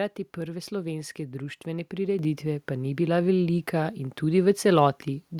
te prve slovenske društvene prireditve pa ni bila velika in tudi v celoti